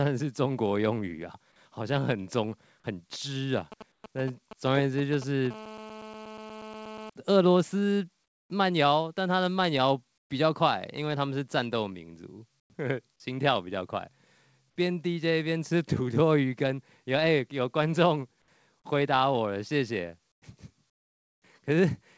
算是中国用语啊？好像很中很知啊。但总而言之，就是俄罗斯慢摇，但它的慢摇比较快，因为他们是战斗民族，心跳比较快。边 DJ 边吃土豆鱼羹，有哎，有观众回答我了，谢谢。可是